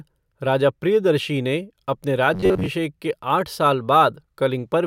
राजा प्रियदर्शी ने अपने राज्याभिषेक के आठ साल बाद कलिंग पर